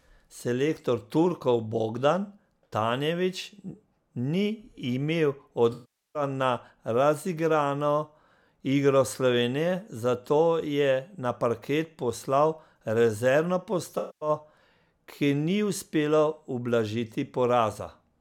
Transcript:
Selektor Turkov Bogdan Tanjević ni imel odgovora na razigrano igro Slovenije, zato je na parket poslal rezervno postavo, ki ni uspela ublažiti poraza.